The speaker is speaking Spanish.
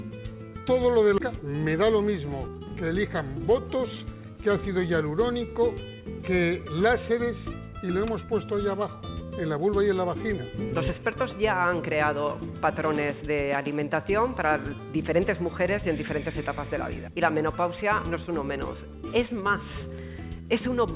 todo lo de la me da lo mismo que elijan votos, que ácido hialurónico, que láseres y lo hemos puesto ahí abajo en la vulva y en la vagina. Los expertos ya han creado patrones de alimentación para diferentes mujeres en diferentes etapas de la vida. Y la menopausia no es uno menos, es más es uno